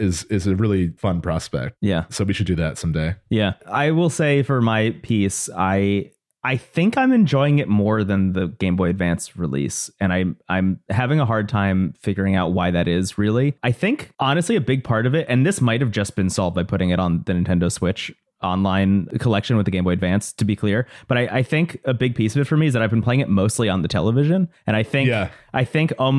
is is a really fun prospect. Yeah. So we should do that someday. Yeah, I will say for my piece, I I think I'm enjoying it more than the Game Boy Advance release, and I'm I'm having a hard time figuring out why that is. Really, I think honestly a big part of it, and this might have just been solved by putting it on the Nintendo Switch online collection with the Game Boy Advance, to be clear. But I, I, think a big piece of it for me is that I've been playing it mostly on the television. And I think yeah. I think